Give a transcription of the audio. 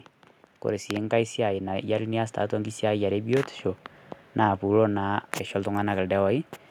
kore sii ng'ai siai nayeri nias taatua nkiasiayare ee bitisho naa piilo naa aisho ltunganak ldawai